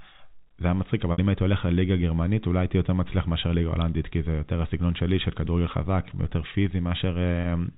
זה היה מצחיק, אבל אם הייתי הולך לליגה גרמנית, אולי הייתי יותר מצליח מאשר ליגה הולנדית, כי זה יותר הסגנון שלי, של כדורגל חזק, יותר פיזי מאשר אה,